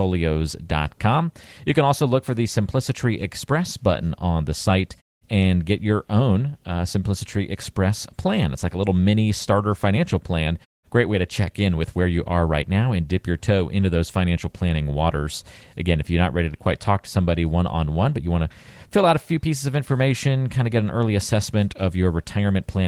insightfolios.com. You can also look for the Simplicity Express button on the site and get your own uh, Simplicity Express plan. It's like a little mini starter financial plan. Great way to check in with where you are right now and dip your toe into those financial planning waters. Again, if you're not ready to quite talk to somebody one on one, but you want to fill out a few pieces of information, kind of get an early assessment of your retirement planning